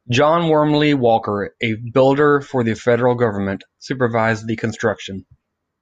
John Wormley Walker, a builder for the Federal Government, supervised the construction.